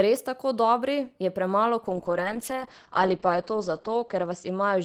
res tako dobri, je premalo konkurence ali pa je to zato, ker vas imajo